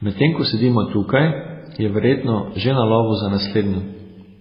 Medtem ko sedimo tukaj, je verjetno že na lovu za naslednjo.